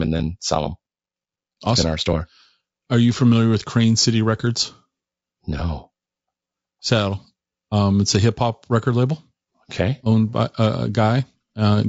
and then sell them awesome. in our store. Are you familiar with Crane City Records? No. Saddle. Um, it's a hip hop record label. Okay. Owned by uh, a guy, uh,